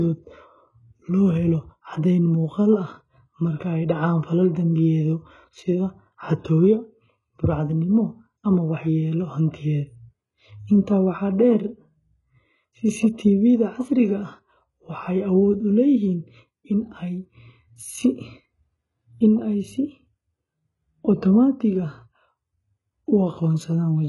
fudud loo helo caddayn muuqaal ah marka ay dhacaan falal dambiyeedyo sida xatooyo, burcadnimo, ama waxyeello hantiyadeed. Intaa waxaa dheer, CCTV-da casriga ah waxay awood u leeyihiin inay si otomaatig ah u aqoonsadaan